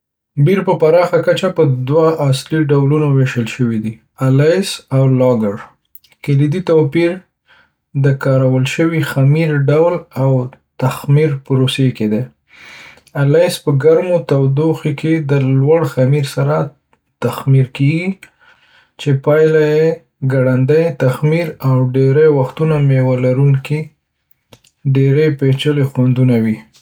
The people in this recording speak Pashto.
بیر په پراخه کچه په دوه اصلي ډولونو ویشل شوي دي: الیس او لاګر. کلیدي توپیر د کارول شوي خمیر ډول او تخمير پروسې کې دی. الیس په ګرمو تودوخې کې د لوړ خمیر سره تخمير کیږي، چې پایله یې ګړندی تخمير او ډیری وختونه میوه لرونکي، ډیر پیچلي خوندونه وي.